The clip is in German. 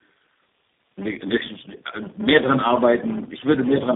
mehr dran arbeiten, ich würde mehr dran